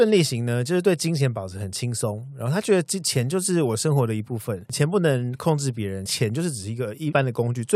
利型呢，就是对金钱保持很轻松，然后他觉得钱就是我生活的一部分，钱不能控制别人，钱就是只是一个一般的工具，尊